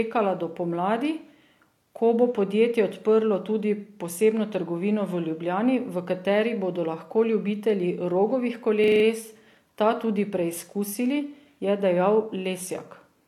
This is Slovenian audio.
potekala do pomladi, ko bo podjetje odprlo tudi posebno trgovino v Ljubljani, v kateri bodo lahko ljubitelji Rogovih koles ta tudi preizkusili, je dejal Lesjak.